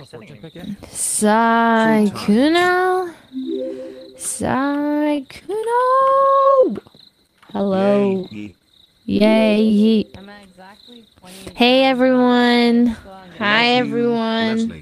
Sykkuno? Sykkuno! Hello. Yay. Yay. Hey, everyone. Hi, everyone.